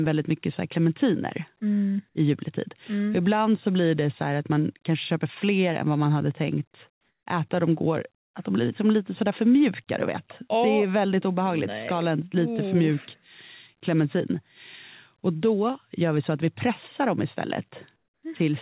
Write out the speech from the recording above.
väldigt mycket så clementiner mm. i juletid. Mm. Ibland så blir det så att man kanske köper fler än vad man hade tänkt äta. De går att de blir liksom lite sådär för mjuka. Du vet. Oh. Det är väldigt obehagligt att skala en lite för mjuk clementin. Och då gör vi så att vi pressar dem istället mm. till